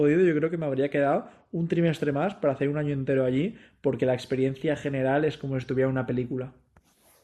podido yo creo que me habría quedado un trimestre más para hacer un año entero allí porque la experiencia general es como si estuviera en una película.